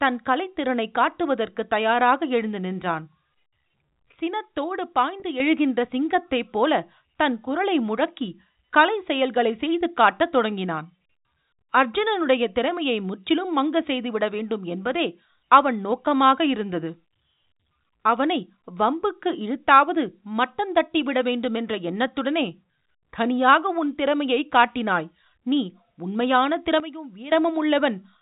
தன் கலைத்திறனை காட்டுவதற்கு தயாராக எழுந்து நின்றான் சினத்தோடு பாய்ந்து எழுகின்ற சிங்கத்தைப் போல தன் குரலை முழக்கி கலை செயல்களை செய்து காட்டத் தொடங்கினான் அர்ஜுனனுடைய திறமையை முற்றிலும் மங்க செய்துவிட வேண்டும் என்பதே அவன் நோக்கமாக இருந்தது அவனை வம்புக்கு இழுத்தாவது மட்டந்தட்டி விட வேண்டுமென்ற எண்ணத்துடனே தனியாக உன் திறமையை காட்டினாய் நீ உண்மையான திறமையும் வீரமும் உள்ளவன்